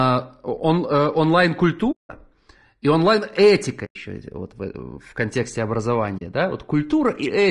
он, э, онлайн-культура и онлайн-этика еще вот в, в контексте образования. Да? Вот культура и